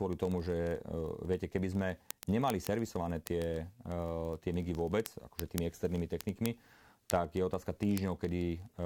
kvôli tomu, že eh, viete, keby sme nemali servisované tie, tie migy vôbec, akože tými externými technikmi, tak je otázka týždňov, kedy